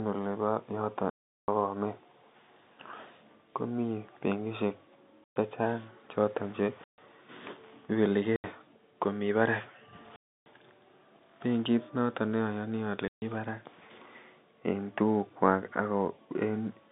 ole bo yoton Bomet, komii benkishek che Chang choto che ibeli gee komii barak. Benkit noton neoyonii ole mii barak en tukuk kwak ako